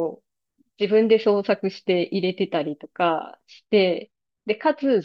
こ自分で創作して入れてたりとかして、で、かつ